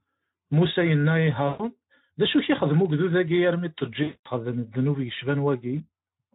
Musa yenna i Haṛun: D acu i k-ixdem ugdud-agi armi i t-teǧǧiḍ ixdem ddnub yecban wagi?